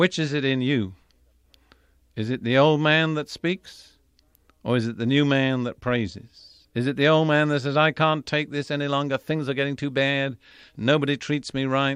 which is it in you? Is it the old man that speaks, or is it the new man that praises? Is it the old man that says, I can't take this any longer, things are getting too bad, nobody treats me right,